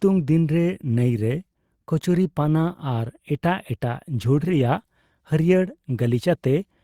ᱫᱤᱱᱨᱮ, ᱱᱟᱭᱨᱮ ᱠᱚᱪᱩᱨᱤᱯᱟᱱᱟ ᱟᱨ ᱮᱴᱟᱜ ᱮᱴᱟᱜ ᱡᱷᱩᱲ ᱨᱮᱭᱟᱜ ᱦᱟᱹᱨᱭᱟᱹᱲ ᱜᱟᱹᱞᱤᱪᱟᱛᱮ